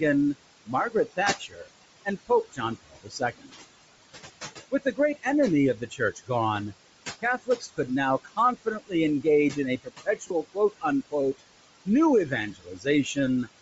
Reagan, Margaret Thatcher, and Pope John Paul II. With the great enemy of the church gone, Catholics could now confidently engage in a perpetual quote unquote new evangelization